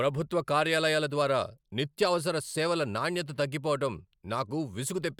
ప్రభుత్వ కార్యాలయాల ద్వారా నిత్యావసర సేవల నాణ్యత తగ్గిపోవడం నాకు విసుగు